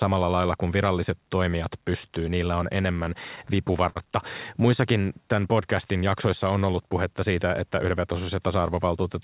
samalla lailla kuin viralliset toimijat pystyy. Niillä on enemmän vipuvartta. Muissakin tämän podcastin jaksoissa on ollut puhetta siitä, että yhdenvertaisuus- ja tasa-arvovaltuutetulla